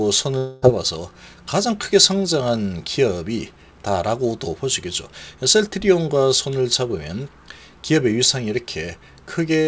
손을 잡아서 가장 크게 성장한 기업이 같다라고도 볼수있죠 셀트리온과 손을 잡으면 기업의 위상이 이렇게 크게